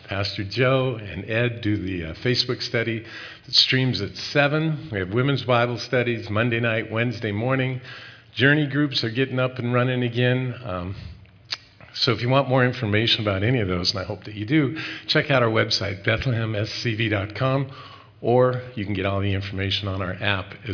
Pastor Joe and Ed do the uh, Facebook study that streams at 7. We have women's Bible studies Monday night, Wednesday morning. Journey groups are getting up and running again. Um, so if you want more information about any of those, and I hope that you do, check out our website, bethlehemscv.com or you can get all the information on our app